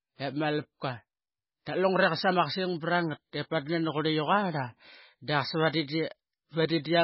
ip ma malapka dap lungre ngasa ama brangat ip padi nani quringat quara de qasa vadedi